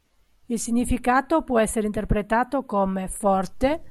Il significato può essere interpretato come "forte",